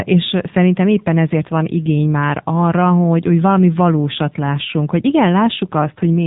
És szerintem éppen ezért van igény már arra, hogy, hogy valami valósat lássunk, hogy igen, lássuk azt, hogy mész